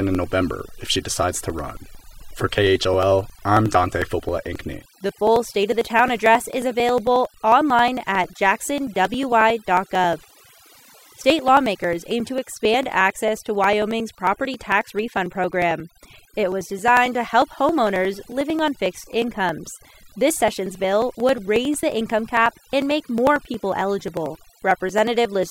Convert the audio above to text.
in November if she decides to run. For KHOL, I'm Dante Filpula Ankney. The full State of the Town address is available online at jacksonwy.gov. State lawmakers aim to expand access to Wyoming's property tax refund program. It was designed to help homeowners living on fixed incomes. This session's bill would raise the income cap and make more people eligible. Representative Liz